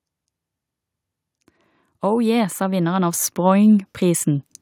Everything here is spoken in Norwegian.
Oh yeah, sa vinneren av Sproingprisen.